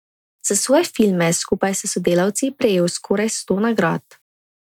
Za svoje filme je skupaj s sodelavci prejel skoraj sto nagrad.